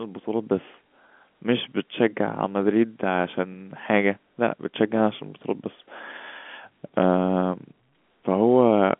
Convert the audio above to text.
البطولات بس مش بتشجع مدريد عشان حاجة لا بتشجع عشان البطولات بس آه فهو